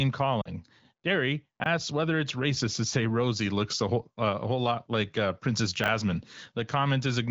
calling. Derry asks whether it's racist to say Rosie looks a whole, uh, a whole lot like uh, Princess Jasmine. The comment is